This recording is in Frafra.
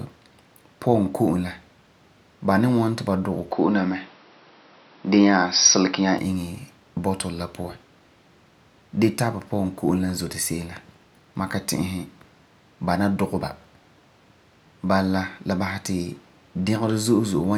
puan ko'om la ba mi wan ti dɔgɛ ko'om la mɛ dee nya silege nyaa iŋɛ bottle la puan. Dee tap puan ko'om la n zoti se'em la ma ka ti'isɛ ti ba ni dugɛ ba. Bala la basɛ ti dɛgerɔ zo'e zo'e mi